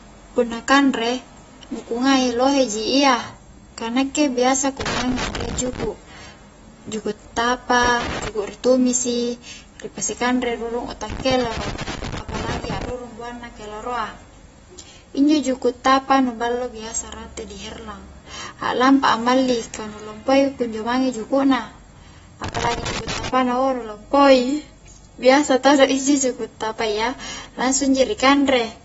Punna kanre ku ngai lohe ji iya ka nakke biasa ku ngai nganrea juku', juku' tapa, juku' ri tumisi, ri pasi kanre rurung utang keloro apalagi a'rurung buanna keloro a injo juku' tapa nu ballo biasa rate di herlang a'lampa a malli ka nu lompoi kunjo mange juku' na, apalagi juku' tapa na ou nu lompoi biasa todo injo juku' tapa iya langsung ji ri kanre